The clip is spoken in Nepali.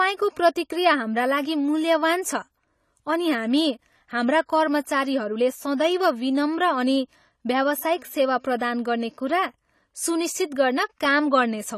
तपाईँको प्रतिक्रिया हाम्रा लागि मूल्यवान छ, अनि हामी हाम्रा कर्मचारीहरूले सदैव विनम्र अनि व्यावसायिक सेवा प्रदान गर्ने कुरा सुनिश्चित गर्न काम गर्नेछौँ।